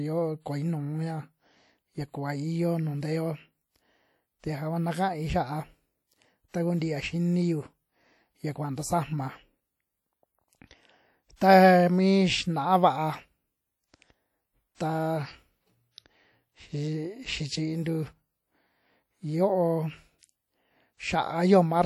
ya yo'o ko'o inuiña ya kuva iyio nu nteo, ta yaka kua nakaai xia'a taku ntia xiniyu ya kuaa ntasama, ta mii xina'a vaa ta xi xii chiintu ya yo'o xia'a yojo